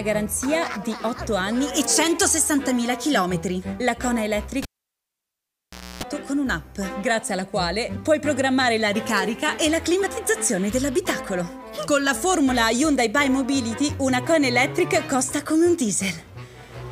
garanzia di 8 anni e 160.000 km. La Kona Electric remoto con un'app, grazie alla quale puoi programmare la ricarica e la climatizzazione dell'abitacolo. Con la formula Hyundai Buy Mobility, una Kona Electric costa come un diesel.